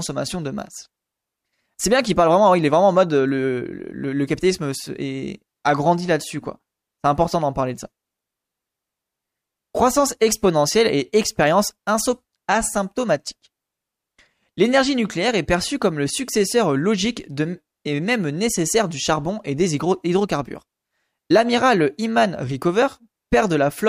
consommation de masse. C'est bien qu'il parle vraiment, il est vraiment en mode euh, le, capitalisme a grandi là-dessus, quoi. C'est important d'en parler de ça. Croissance exponentielle et expérience asymptomatique. L'énergie nucléaire est perçue comme le successeur logique et même nécessaire du charbon et des hydrocarbures. L'amiral Iman Rickover, père de la flotte